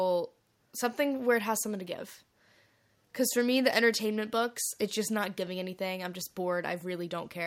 something where it has something to give. Cause for me, the entertainment books, it's just not giving anything. I'm just bored. I really don't